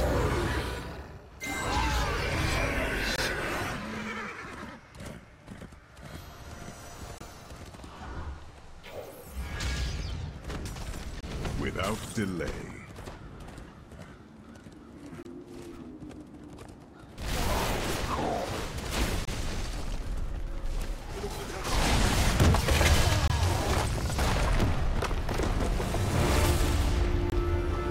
delay.